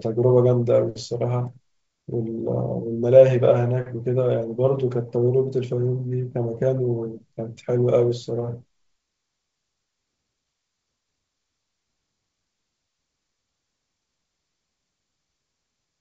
تجربة جامدة أوي الصراحة وال- والملاهي بقى هناك وكده يعني برضو كانت تجربة الفيوم دي كمكان وكانت حلوة أوي الصراحة